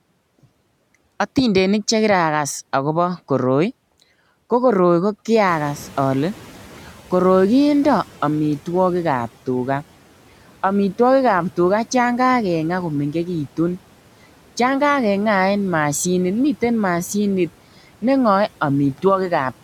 Otindenik chekirakas akobo koroi, ko koroi kokiakas ole koroi kindo omitwokikab tugaa, omitwokikab chon kakengaa komengekitun chin kakengaen mashinit, miten mashinit nengoe omitwokikab